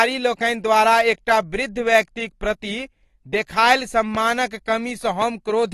लोकनि द्वारा एकटा वृद्ध व्यक्तिक प्रति देखायल सम्मानक कमीसँ हम क्रोधित